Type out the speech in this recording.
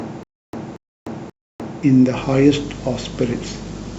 in the highest of spirits